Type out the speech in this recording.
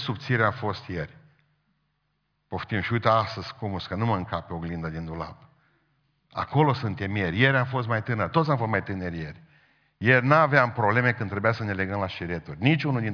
subțire a fost ieri. Poftim și uite astăzi cum că nu mă încape oglinda din dulap. Acolo suntem ieri. Ieri am fost mai tânăr. Toți am fost mai tineri ieri. Ieri nu aveam probleme când trebuia să ne legăm la șireturi. Nici unul dintre